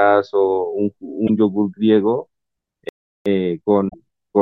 o un, un yogur griego eh, con,